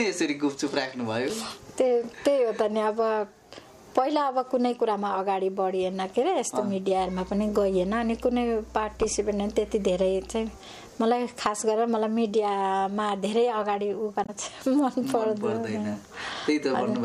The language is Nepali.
यसरी गुपचुप राख्नुभयो त्यही त्यही हो त नि अब पहिला अब कुनै कुरामा अगाडि बढिएन के अरे यस्तो मिडियाहरूमा पनि गइएन अनि कुनै पार्टिसिपेन्ट त्यति धेरै चाहिँ मलाई खास गरेर मलाई मिडियामा धेरै अगाडि उ गर्न मन पर्दैन त्यही त भन्नुभएको